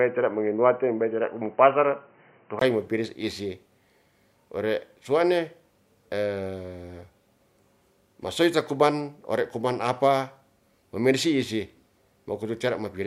tera menginuaten um pasare tuhai mapiris isi. Ore suwa'ne masoy ta kuman ore kuman apa, mamersih isi waku wicara ma